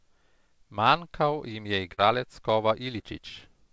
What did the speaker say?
Manjkal jim je igralec kova Iličić.